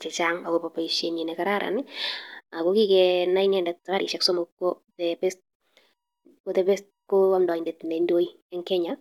chechang akobo boishenyii nekararan. Ako kikenaindet safarisiek somok, ko amdoindet neindoo en Kenya